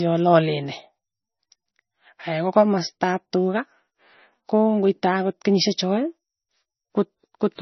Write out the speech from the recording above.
ale aale nee, aya, ko komasta ap tuka, ko ng'oite akot kenyishe choe, kot kotun